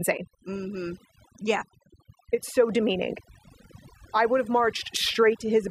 insane. Mm-hmm. Yeah. It's so demeaning. I would have marched straight to his